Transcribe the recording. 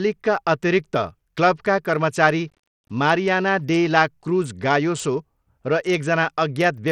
मालिकका अतिरिक्त क्लबका कर्मचारी Mariana de la Cruz Gayoso र एकजना अज्ञात